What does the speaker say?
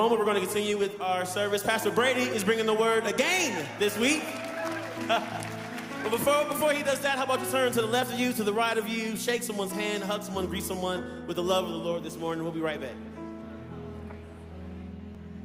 moment, we're going to continue with our service. Pastor Brady is bringing the word again this week. but before, before he does that, how about you turn to the left of you, to the right of you, shake someone's hand, hug someone, greet someone with the love of the Lord this morning. We'll be right back.